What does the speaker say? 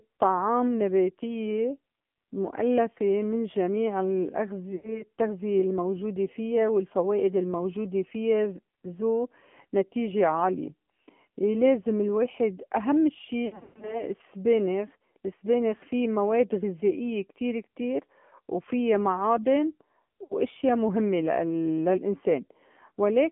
طعام نباتيّة مؤلّفة من جميع الأغزية التّغزية الموجودة فيّا والفوائد الموجودة فيّا ز- زو نتيجة عالية لي لازم الواحد أهمّ شّي عنّا السبانغ السبانغ في مواد غِزائيّة كتير كتير وفِيّا معادن وإشيا مُهمّة لل- للأنسان، ولكن